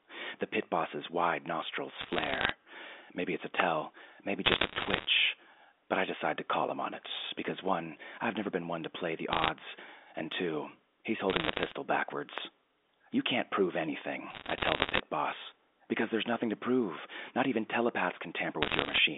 The pit boss's wide nostrils flare. Maybe it's a tell, maybe just a twitch, but I decide to call him on it, because one, I've never been one to play the odds, and two, he's holding the pistol backwards. You can't prove anything, I tell the pit boss, because there's nothing to prove. Not even telepaths can tamper with your machines,